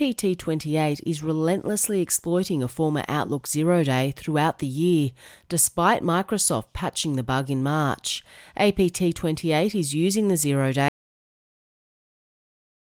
APT 28 is relentlessly exploiting a former Outlook zero day throughout the year, despite Microsoft patching the bug in March. APT 28 is using the zero day